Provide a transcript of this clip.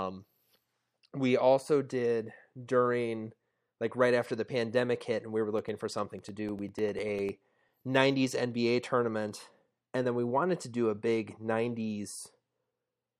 we also did during, like right after the pandemic hit and we were looking for something to do, we did a 90s NBA tournament. And then we wanted to do a big 90s